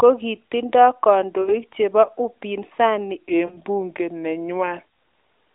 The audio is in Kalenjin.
kokitindii kondoik chebo upinzani eng bunge nenywaa